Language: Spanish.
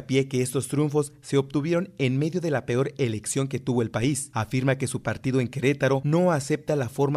hincapié que estos triunfos se obtuvieron en medio de la peor elección que tuvo el país. Afirma que su partido en Querétaro no acepta la forma